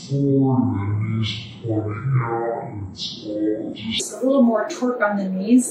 forward and the knees pointing out, and it's all just a little more torque on the knees